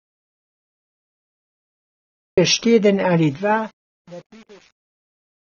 teden ali dva, da prideš spet notri.